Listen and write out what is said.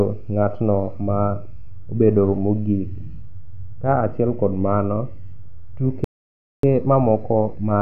ng'atno ma bedo mogik, ka achiel kod mano, tuke mamoko ma